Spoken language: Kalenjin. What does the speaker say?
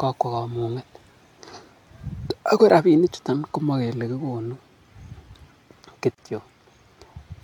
kokwo komung'et ago rabinik chuton chu komokele kigonu kityo,